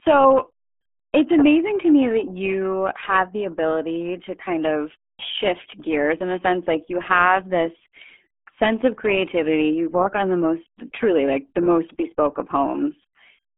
so it's amazing to me that you have the ability to kind of shift gears in a sense. Like you have this sense of creativity, you work on the most truly like the most bespoke of homes.